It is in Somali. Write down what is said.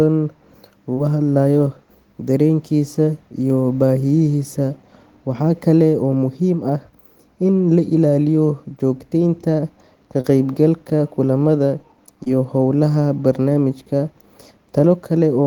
furan uga hadlaya dareenkiisa iyo baahiyihiisa. Waxaa kale oo muhiim ah in la ilaaliyo joogteynta ka qaybgalka kulamada iyo howlaha barnaamijka. Talo kale oo